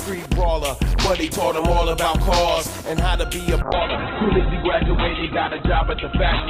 street brawler, but he taught him all about cars and how to be a baller. Soon as he graduated, got a job at the factory,